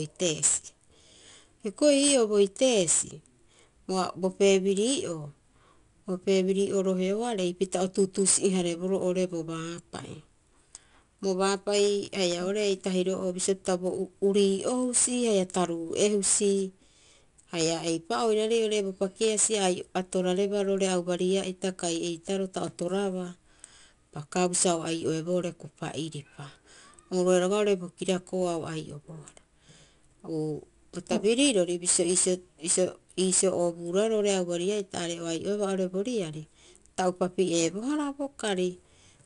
Boiteesi. Hioko'i ii'oo Boiteesi, bo pemilii'oo, bo pemilii'oo roheoarei pita o tuutuusi'e- hareeboroo oo'ore bo baapa'i. Bo baapa'i haia oo'ore eitahiro'oo, bisio pita urii'o husii haia taruu'e husi, haia eipa'oo oiraarei oo'ore bo pakeasi a torareba roo'ore aubaria'ita kai eitaroo ta o torabaa. Pakaabu sa o ai'oeboo oo'ore kupa'iripa. Oru oira roga'a oo'ore bo kirako'o a o'aibohara. Bo tabirirori bisio iisio bisio iisio oobuuroeaa roo'ore aubaria'ita are o ai'oebaa oo'ore bo riari, ta upa pi'eebohara bo kari.